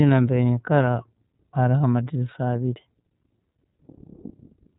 nambere nyikara haroho amairisa abiri.